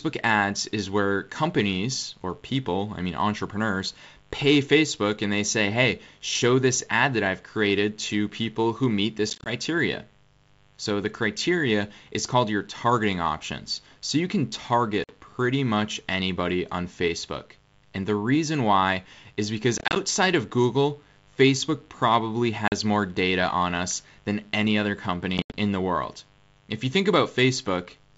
ads is where companies or people, I mean entrepreneurs, pay Facebook and they say, hey, show this ad that I've created to people who meet this criteria. So the criteria is called your targeting options. So you can target pretty much anybody on Facebook. And the reason why is because outside of Google, Facebook probably has more data on us than any other company in the world. If you think about Facebook,